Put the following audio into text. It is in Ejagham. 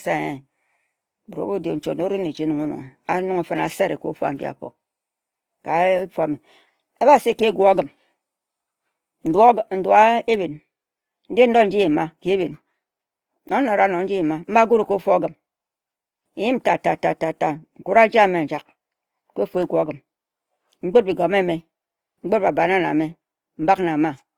se eeh. Me se kebbon-ngom ono-o-nunghe ose-re-wun, a-nunghe o-nunghe fin-ne asere ka ofu a-mbi afo. Ebasi ka egu, ogim, ndua ehbin nji not nji eyima ka-ebhin, non n-nora-ano ka ebhin mba gurie ka ogim nyim ta-ta-ta, nkura ajie a-me njak ka ofu egu ogim ngut begume-eme, n-gut ba bananna ame mbak na-ma